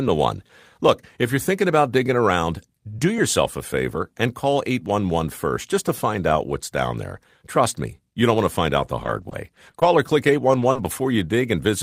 into one. Look, if you're thinking about digging around, do yourself a favor and call 811 first just to find out what's down there. Trust me, you don't want to find out the hard way. Call or click 811 before you dig and visit